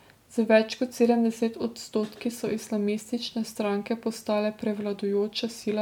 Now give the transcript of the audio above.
Z več kot sedemdeset odstotki so islamistične stranke postale prevladujoča sila